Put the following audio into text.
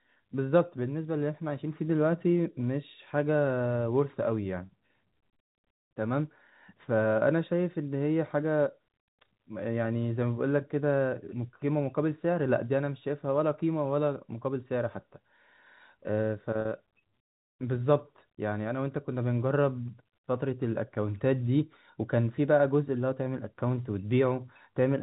بالظبط بالنسبه للي احنا عايشين فيه دلوقتي مش حاجه ورث قوي يعني تمام فانا شايف ان هي حاجه يعني زي ما بقول لك كده قيمه مقابل سعر لا دي انا مش شايفها ولا قيمه ولا مقابل سعر حتى آه، ف بالظبط يعني انا وانت كنا بنجرب فترة الاكونتات دي وكان في بقى جزء اللي هو تعمل اكونت وتبيعه تعمل